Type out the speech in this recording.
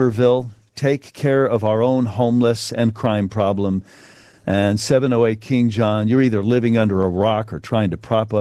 Naperville take care of our own homeless and crime problem. And 708 King John, you're either living under a rock or trying to prop